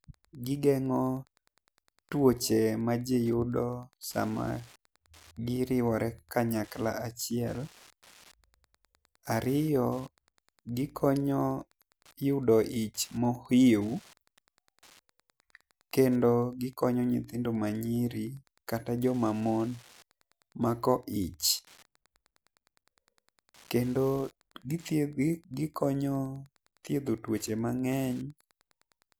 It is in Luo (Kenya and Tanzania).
gi geng'o tuoche ma ji yudo saa ma gi riwore kanyakla achiel. Ariyo, gi konyo yudo ich ma kendo gi okonyo nyithindo ma nyiri kata jo ma mon mako ich. Kendo gi konyo thiedho tuoche mang'eny